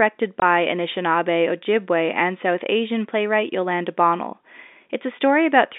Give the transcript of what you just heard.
directed by Anishinaabe, Ojibwe, and South Asian playwright Yolanda Bonnell. It's a story about